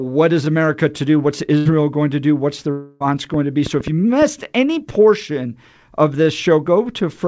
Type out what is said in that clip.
what is America to do? What's Israel going to do? What's the response going to be? So if you missed any portion of this show, go to